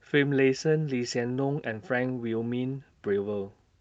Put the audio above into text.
Finlayson Lee Hsien Loong and Frank Wilmin Brewer